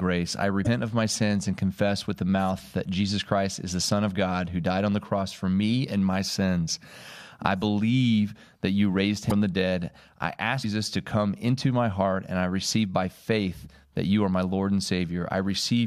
grace. I repent of my sins and confess with the mouth that Jesus Christ is the Son of God who died on the cross for me and my sins. I believe that you raised from the dead. I asked Jesus to come into my heart, and I receive by faith that you are my Lord and Savior. I receive